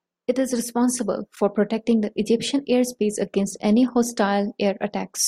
It is responsible for protecting the Egyptian airspace against any hostile air attacks.